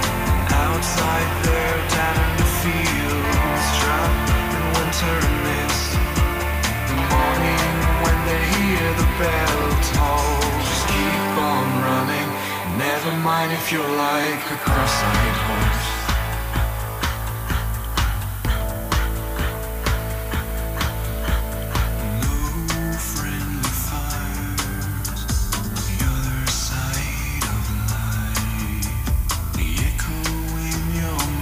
fields dry in winter mist The morning when they hear the bell toll Just keep on running Never mind if you're like a cross-eyed horse